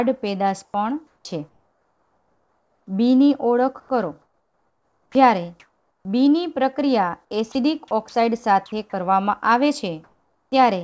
આડપેદાશ પણ છે બીની ઓળખ કરો જ્યારે બીની પ્રક્રિયા એસિડિક ઓક્સાઇડ સાથે કરવામાં આવે છે ત્યારે